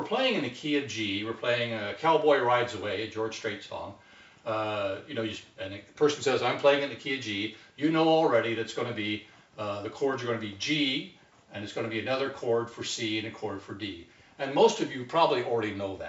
playing in the key of G, we're playing a uh, Cowboy Rides Away, a George Strait song, uh, you know, you, and the person says, I'm playing in the key of G, you know already that's going to be uh, the chords are going to be G, and it's going to be another chord for C and a chord for D. And most of you probably already know